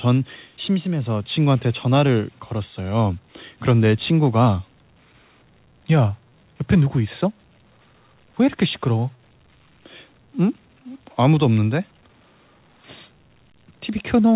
전 심심해서 친구한테 전화를 걸었어요. 그런데 친구가 야 옆에 누구 있어? 왜 이렇게 시끄러워? 응? 아무도 없는데? TV 켜놓은